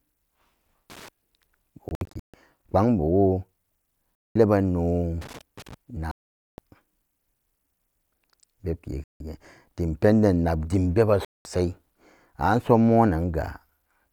okay kebang bugu lebano bebke kageen dimpenden nok dim beba sosoi anso mo'onanga